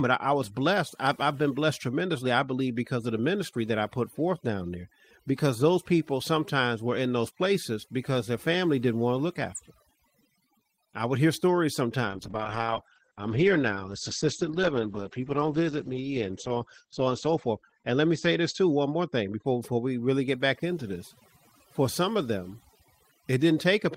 I, I was blessed. I've, I've, been blessed tremendously, I believe, because of the ministry that I put forth down there. Because those people sometimes were in those places because their family didn't want to look after I would hear stories sometimes about how I'm here now, it's assisted living, but people don't visit me, and so on, so on and so forth. And let me say this too, one more thing before before we really get back into this. For some of them, it didn't take a